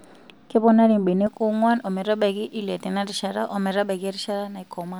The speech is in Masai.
Keponari mbenek ong'wan ometabaiki ile tenarishata ometabaiki erishata naikomaa.